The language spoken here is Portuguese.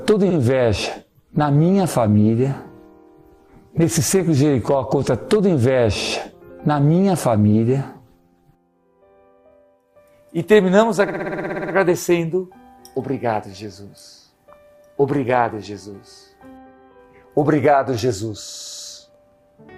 toda inveja na minha família, nesse cerco de Jericó contra toda inveja na minha família. E terminamos agradecendo, obrigado, Jesus. Obrigado, Jesus. Obrigado, Jesus.